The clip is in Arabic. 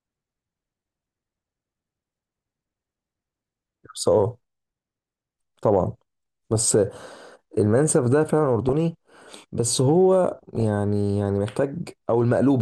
بس اه طبعا بس المنسف ده فعلا اردني بس هو يعني يعني محتاج او المقلوبه